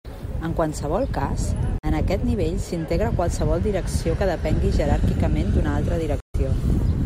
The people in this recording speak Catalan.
En qualsevol cas, en aquest nivell s'integra qualsevol Direcció que depengui jeràrquicament d'una altra Direcció.